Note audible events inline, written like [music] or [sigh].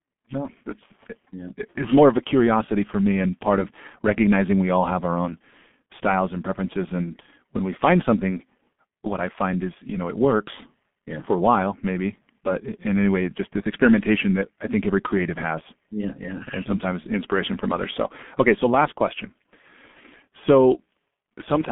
No, that's yeah. is more of a curiosity for me and part of recognizing we all have our own styles and preferences. And when we find something, what I find is you know it works yeah. for a while maybe, but in any way, just this experimentation that I think every creative has. Yeah, yeah. [laughs] And sometimes inspiration from others. So okay, so last question. So sometimes